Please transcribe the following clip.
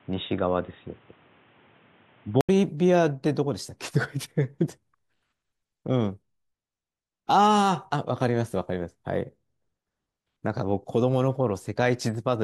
西側ですよね。ボリビアってどこでしたっけとか言って。うん。ああ、あ、わかります、わかります。はい。なんか僕、子供の頃、世界地図パズ